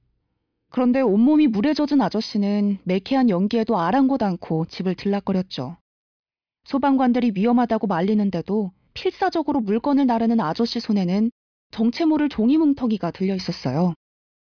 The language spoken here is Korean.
그런데 온몸이 물에 젖은 아저씨는 매캐한 연기에도 아랑곳 않고 집을 들락거렸죠. 소방관들이 위험하다고 말리는데도 필사적으로 물건을 나르는 아저씨 손에는 정체 모를 종이 뭉텅이가 들려 있었어요.